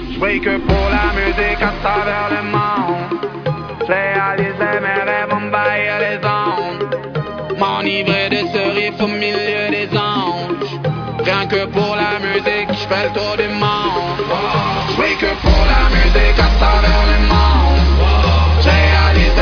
Je que pour la musique à travers le monde Je réalisé les merveilles, mon les ondes M'enivrer de ce riff au milieu des ondes que pour la musique, je fais le tour du monde.